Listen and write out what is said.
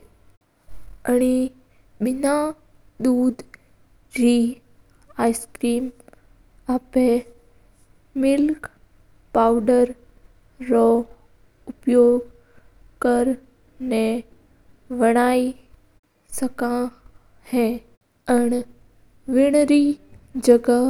हा। बिन दूध के जगा ओकर मिल्क पाउडर रो प्रयोग कर सका हा। और ऐस क्राइम बे